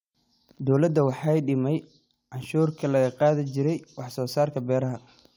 Dawladdu waxay dhimay cashuurtii laga qaadi jiray wax soo saarka beeraha.